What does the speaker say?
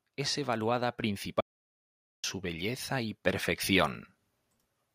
es evaluada principalmente su belleza y perfección.